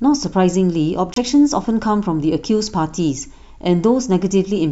not surprisingly objections often come from the accused parties and those negatively